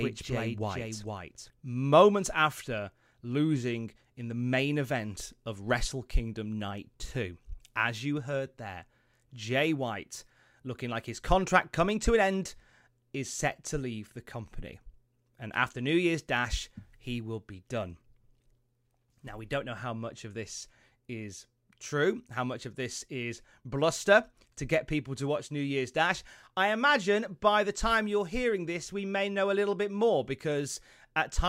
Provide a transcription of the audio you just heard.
Switchblade Jay White moments after losing in the main event of Wrestle Kingdom Night 2. As you heard there, Jay White, looking like his contract coming to an end, is set to leave the company. And after New Year's Dash, he will be done. Now, we don't know how much of this is true, how much of this is bluster to get people to watch New Year's Dash. I imagine by the time you're hearing this, we may know a little bit more because at time